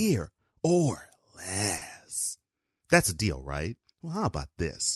year or less? That's a deal, right? Well, how about this?